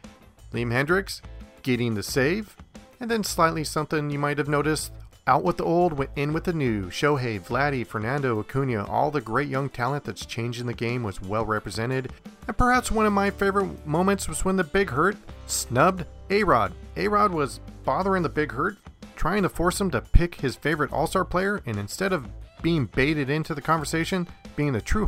Liam Hendriks getting the save. And then slightly something you might have noticed out with the old, in with the new. Shohei, Vladdy, Fernando, Acuna, all the great young talent that's changing the game was well represented. And perhaps one of my favorite moments was when the big hurt snubbed A Rod. A Rod was bothering the Big Hurt, trying to force him to pick his favorite All Star player, and instead of being baited into the conversation, being a true